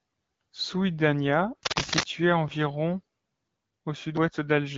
Souidania est située à environ au sud-ouest d'Alger.